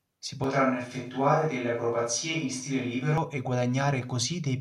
Si potranno effettuare delle acrobazie in stile libero e guadagnare così dei